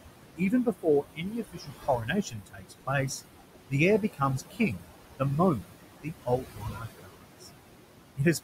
even before any official coronation takes place, the heir becomes king the moment the old monarch dies. It has